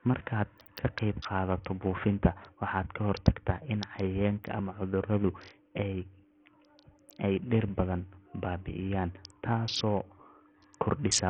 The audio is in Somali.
in ciidda lagu daro walxo kale sida compost ama bacriminta si ay u noqoto mid miro dhal ah. Markasta oo aan arko ciid beerta loogu talagalay, waxaan ka fikiraa sida ay muhiim u tahay